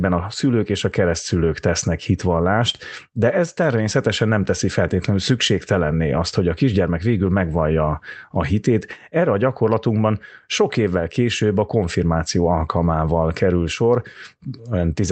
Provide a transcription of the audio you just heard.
a szülők és a keresztszülők tesznek hitvallást, de ez természetesen nem teszi feltétlenül szükségtelenné azt, hogy a kisgyermek végül megvallja a hitét. Erre a gyakorlatunkban sok évvel később a konfirmáció alkalmával kerül sor, olyan